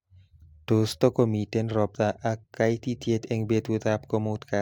Tos, tokomiten robta ak kaititet eng betutab komutu